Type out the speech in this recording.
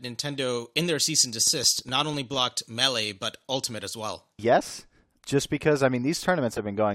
Nintendo, in their cease and desist, not only blocked Melee, but Ultimate as well? Yes. Just because, I mean, these tournaments have been going